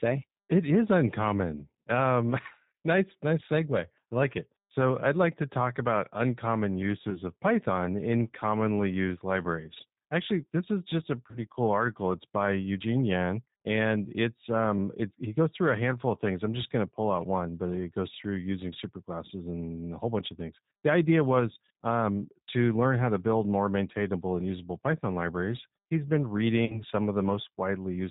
say? It is uncommon. Um, nice, nice segue. I like it. So, I'd like to talk about uncommon uses of Python in commonly used libraries. Actually, this is just a pretty cool article. It's by Eugene Yan and it's um it's he goes through a handful of things i'm just going to pull out one but it goes through using superclasses and a whole bunch of things the idea was um, to learn how to build more maintainable and usable python libraries he's been reading some of the most widely used